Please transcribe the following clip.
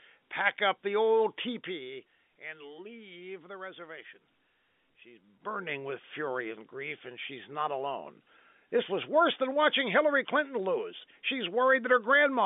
pack up the old teepee and leave the reservation. She's burning with fury and grief, and she's not alone. This was worse than watching Hillary Clinton lose. She's worried that her grandma